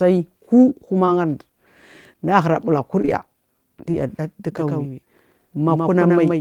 ku kuma angardur naya ahura bula kurya ɗiya aɗu kauyi ma kuna mai